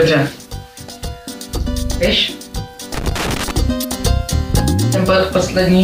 dobře. Víš? Ten poslední,